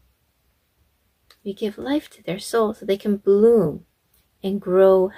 We give life to their soul so they can bloom and grow